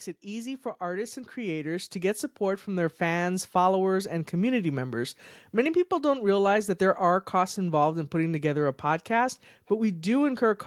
it easy for artists and creators to get support from their fans, followers, and community members. Many people don't realize that there are costs involved in putting together a podcast, but we do incur